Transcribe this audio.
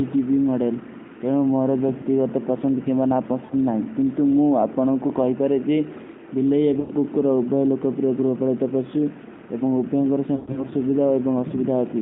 ଜୀଵୀ ମଡେଲ। ତେଲିଏ ମୁରେ ଵ୍ଯାଖ୍ଯାନ ଵ୍ଯାଖ୍ଯାନ କୋ ପସଂଦ କେ ବାଦ ନାପସଂଦ ନାଈ। ପିଂଟୁ ମୁଝେ ଆପକା ସ୍ଵାଗତ ହୈ। ବିଲେ ଔର କୁର୍ଟେ ଲୋଗୋଂ କୋ ପ୍ରଵାପଡେ ତପସ୍ଵ। କୁର୍ଟେ ଲୋଗୋଂ